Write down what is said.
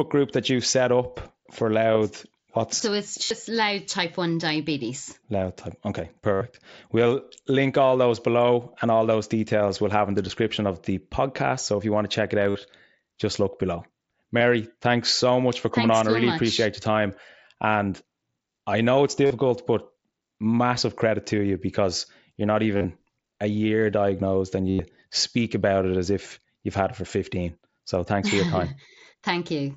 group that you set up for Louth, what's so it's just Louth Type One Diabetes. Louth Type. Okay, perfect. We'll link all those below, and all those details we'll have in the description of the podcast. So if you want to check it out, just look below. Mary, thanks so much for coming thanks on. So I really much. appreciate your time, and I know it's difficult, but massive credit to you because you're not even a year diagnosed and you speak about it as if you've had it for 15. So thanks for your time. thank you.